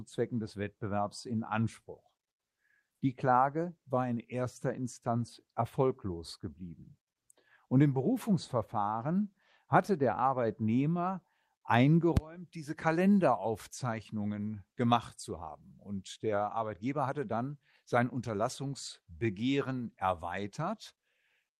Zwecken des Wettbewerbs in Anspruch. Die Klage war in erster Instanz erfolglos geblieben. Und im Berufungsverfahren hatte der Arbeitnehmer eingeräumt, diese Kalenderaufzeichnungen gemacht zu haben. Und der Arbeitgeber hatte dann sein Unterlassungsbegehren erweitert